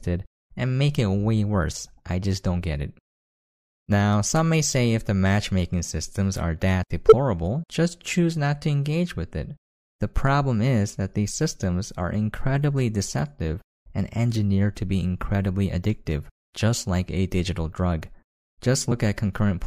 and make it way worse. I just don't get it. Now, some may say if the matchmaking systems are that deplorable, just choose not to engage with it. The problem is that these systems are incredibly deceptive and engineered to be incredibly addictive, just like a digital drug. Just look at concurrent